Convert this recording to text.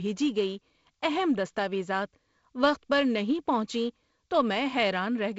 بھیجی گئی اہم دستاویزات وقت پر نہیں پہنچیں تو میں حیران رہ